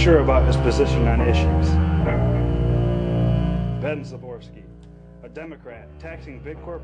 Unsure about his position on issues. Ben Zaborski. A Democrat taxing big